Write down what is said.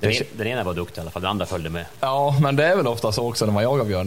Den, det... en, den, ena var duktig i alla fall, den andra följde med. Ja, men det är väl ofta så också när man jagar björn.